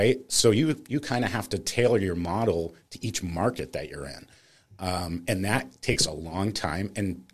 right? So you you kind of have to tailor your model to each market that you're in, um, and that takes a long time. And